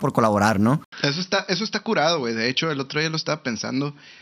por colaborar, ¿no? Eso está, eso está curado, güey. De hecho, el otro día lo estaba pensando